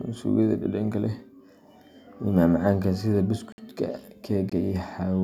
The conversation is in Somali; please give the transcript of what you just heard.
suugada dhadhanka leh, iyo macmacaanka sida buskudka, keega iyo